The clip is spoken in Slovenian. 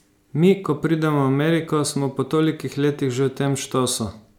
Mi, ko pridemo v Ameriko, smo po toliko letih že v tem štosu.